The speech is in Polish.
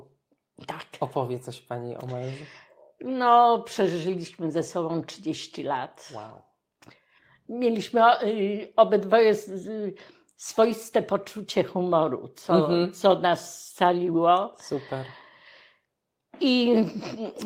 Tak. Opowie coś Pani o mężu. No, przeżyliśmy ze sobą 30 lat. Wow. Mieliśmy y, obydwoje swoiste poczucie humoru, co, mhm. co nas scaliło. Super. I